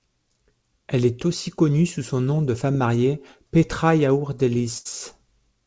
Elle est aussi connue sous son nom de femme mariée, Petra Jauch Delhees.